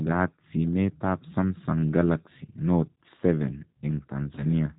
magaat simet ab Sumsung Galaxy Note 7 eng Tansania